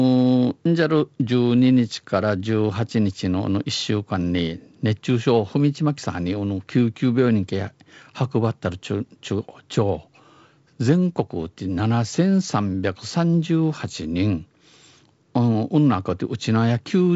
のー、んじゃる12日から18日のの1週間に熱中症ふみちまきさんにの救急病院け運ばったる町全国って7338人うん、うんなかってうちなや